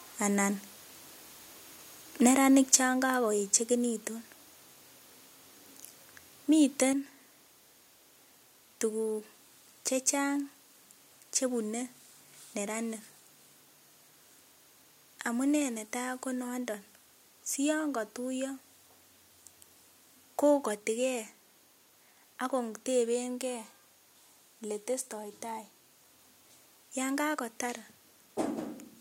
anan neranik chon kakoechekitu, miten tuguk chechang chebune neranik amunee netaa ko noondon siyon katuiyo kokotike akotepengee oletestoitai